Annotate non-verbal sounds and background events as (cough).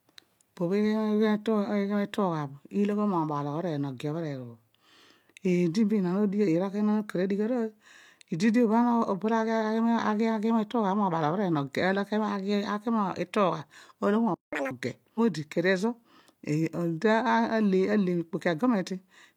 obo bho ighi gha miitugha bho iloghom obal obhereer bho eedi be inon odigh arooy eedi irol inon odigh arooy idid bho kobo kobo olo aghi mesi ituugha bho mobal obhereer ooy olo oba aghi ka aloghom oba noge (unintelligible)